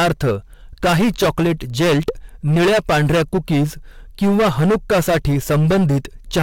काही chocolate gelt, निळ्या पांढऱ्या कुकीज किंवा हनुक्कासाठी संबंधित